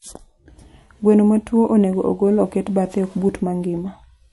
gweno matuo onego ogol oket bathe okbut mangima.